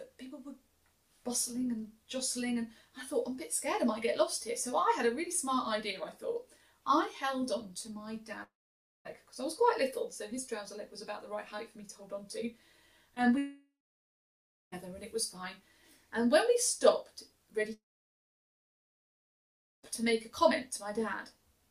but people were bustling and jostling, and I thought, I'm a bit scared, I might get lost here. So I had a really smart idea, I thought. I held on to my dad's leg because I was quite little, so his trouser leg was about the right height for me to hold on to. And we together, and it was fine. And when we stopped, ready to make a comment to my dad.